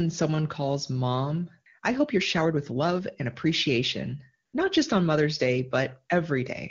someone calls mom, I hope you're showered with love and appreciation, not just on Mother's Day, but every day.